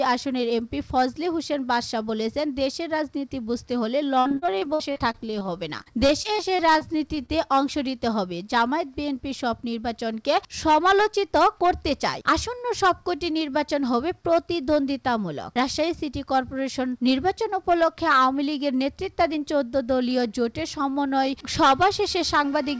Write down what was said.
আসনের এমপি ফজলে হোসেন বাদশাহ বলেছেন দেশের রাজনীতি বুঝতে হলে লন্ডনে বসে থাকলে হবে না দেশে এসে রাজনীতিতে অংশ নিতে হবে জামায়াত বিএনপি সব নির্বাচনকে সমালোচিত করতে চায় আসন্ন সবকটি নির্বাচন হবে প্রতিদ্বন্দ্বিতামূলক রাজশাহী সিটি কর্পোরেশন নির্বাচন উপলক্ষে আওয়ামী লীগের নেতৃত্বাধীন চোদ্দ দলীয় জোটের সমন্বয় সভা শেষে শেষে সাংবাদিকদের